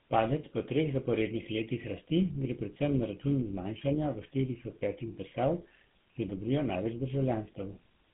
Padec po treh zaporednih letih rasti gre predvsem na račun zmanjšanja v štirih od petih držav, ki odobrijo največ državljanstev.